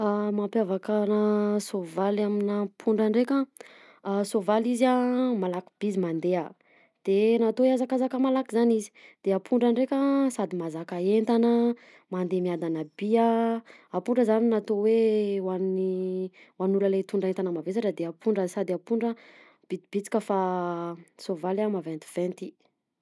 Raha mampiavaka soavaly amina ampondra nndreka a, soavaly izy a malaky be izy mandeha de natao ihazakazaka malaky zany izy de ampondra nndreka sady mazaka entana mandeha miandana bi a, ampondra zany natao hoe ho any ho an'olona mitondra entana mavezatra de ampondra, sady ampondra bitibitika fa soavaly maventiventy.